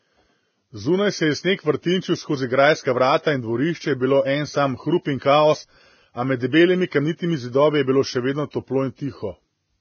Zunaj se je sneg vrtinčil skozi grajska vrata in dvorišče je bilo en sam hrup in kaos, a med debelimi kamnitimi zidovi je bilo še vedno toplo in tiho.